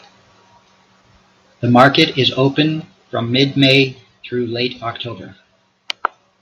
The market is open from mid-May through late October.